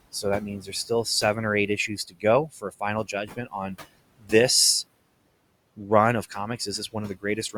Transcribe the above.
So that means there's still seven or eight issues to go for a final judgment on this run of comics. Is this one of the greatest